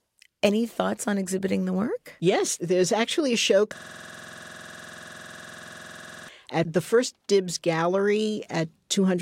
Any thoughts on exhibiting the work? Yes, there's actually a show coming at the First Dibs Gallery at 200